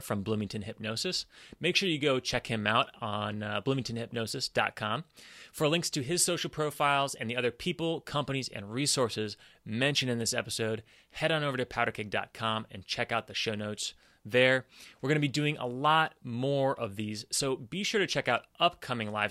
from Bloomington Hypnosis. Make sure you go check him out on uh, bloomingtonhypnosis.com for links to his social profiles and the other people, companies, and resources mentioned in this episode. Head on over to powderkeg.com and check out the show notes there. We're going to be doing a lot more of these, so be sure to check out upcoming live